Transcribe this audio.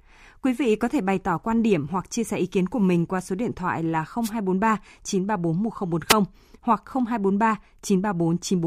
Quý vị có thể bày tỏ quan điểm hoặc chia sẻ ý kiến của mình qua số điện thoại là 0243 934 1040 hoặc 0243 934